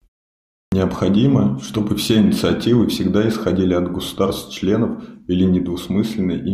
Необходимо, чтобы все инициативы всегда исходили от государств-членов или недвусмысленно ими